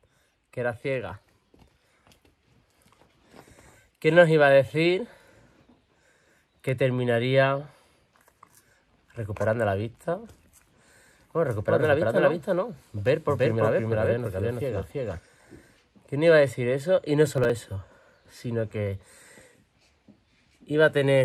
que era ciega? ¿Quién nos iba a decir que terminaría recuperando la vista? Bueno, recuperando la vista no, ver por primera vez porque había nacido ciega. ¿Quién iba a decir eso? Y no solo eso, sino que iba a tener